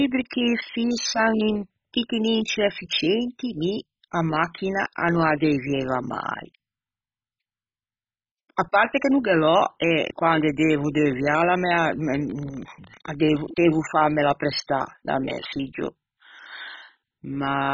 pubrichi fïsan un pittin ciù efficienti, mi a machina a no â deuvieiva mai, à parte che no ghe l'ò e quande devo deuviâla me â devo fâmela imprestâ da mæ figgio, ma